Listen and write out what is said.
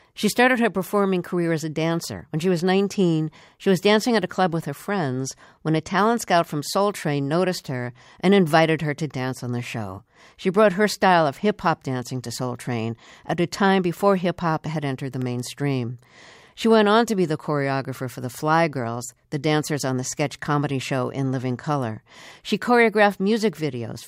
She started her performing career as a dancer. When she was 19, she was dancing at a club with her friends when a talent scout from Soul Train noticed her and invited her to dance on the show. She brought her style of hip hop dancing to Soul Train at a time before hip hop had entered the mainstream. She went on to be the choreographer for the Fly Girls, the dancers on the sketch comedy show In Living Color. She choreographed music videos